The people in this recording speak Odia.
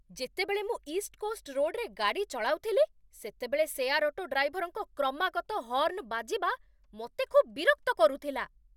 ଯେତେବେଳେ ମୁଁ ଇଷ୍ଟ କୋଷ୍ଟ ରୋଡ଼୍‌ରେ ଗାଡ଼ି ଚଳାଉଥିଲି, ସେତେବେଳେ ସେୟାର୍ ଅଟୋ ଡ୍ରାଇଭର୍‌ଙ୍କ କ୍ରମାଗତ ହର୍ଣ୍ଣ ବାଜିବା ମୋତେ ଖୁବ୍ ବିରକ୍ତ କରୁଥିଲା।